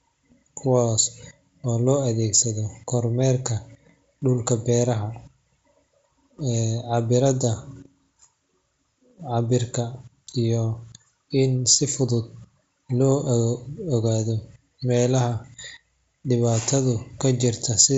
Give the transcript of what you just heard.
kuwaas oo loo adeegsado kormeerka dhulka beeraha, cabbiraadda cabbirka, iyo in si fudud loo ogaado meelaha dhibaatadu ka jirto